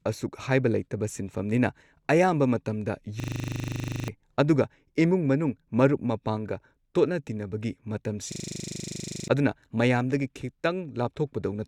ꯑꯁꯨꯛ ꯍꯥꯏꯕ ꯂꯩꯇꯕ ꯁꯤꯟꯐꯝꯅꯤꯅ ꯑꯌꯥꯝꯕ ꯃꯇꯝꯗ ꯌꯨꯝꯗ ꯑꯗꯨꯒ ꯏꯃꯨꯡ ꯃꯅꯨꯡ ꯃꯔꯨꯞ ꯃꯄꯥꯡꯒ ꯇꯣꯠꯅ ꯇꯤꯟꯅꯕꯒꯤ ꯃꯇꯝꯁꯤ ꯑꯗꯨꯅ ꯃꯌꯥꯝꯗꯒꯤ ꯈꯤꯇꯪ ꯂꯥꯞꯊꯣꯛꯄꯗꯧꯅ